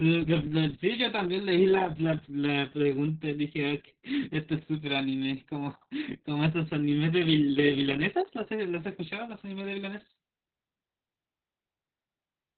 lo- lo- sí, yo también leí la, la, la pregunta y dije, "Ok, esto es súper anime, como, como esos animes de, vil- de vilanesas, ¿los, he- los has escuchado, los animes de vilanesas?